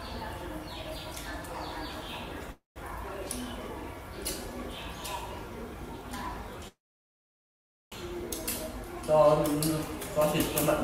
cho cho thịt cho mặn